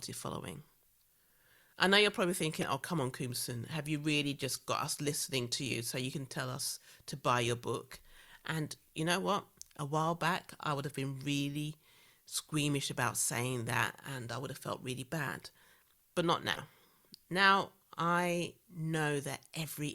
following. I know you're probably thinking, oh, come on, Koomson, have you really just got us listening to you so you can tell us to buy your book? And you know what? A while back, I would have been really squeamish about saying that and I would have felt really bad. But not now. Now, I know that every